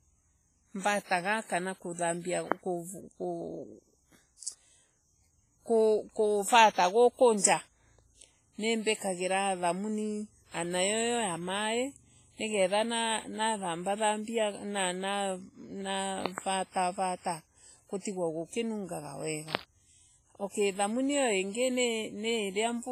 Nivatanga kana kuu Ku Kuvata guku nja. Nimbikagira thavuni weeyo ya mai niketha na vatavata gutigwe gukinungaga wega. Okay thavuni iyo ingi ni iria